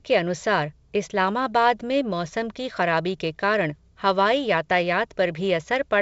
के अनुसार, इस्लामाबाद में मौसम की ख़राबी के कारण, हवाई यातायात पर भी असर